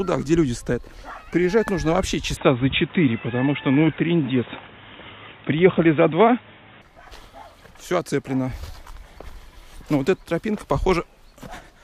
туда, где люди стоят. Приезжать нужно вообще часа за 4, потому что, ну, триндец. Приехали за 2, все оцеплено. Но ну, вот эта тропинка, похоже,